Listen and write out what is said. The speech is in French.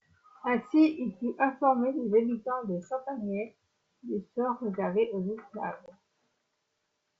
Ainsi il put informer les habitants de Champagney du sort réservé aux esclaves.